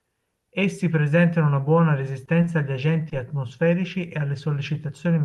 Essi presentano una buona resistenza agli agenti atmosferici e alle sollecitazioni